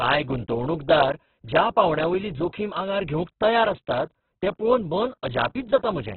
कांय गुंतवणूकदार ज्या पांवड्यावयली जोखीम आंगार घेवंक तयार आसतात तें पळोवन मन अजापित जाता म्हजें.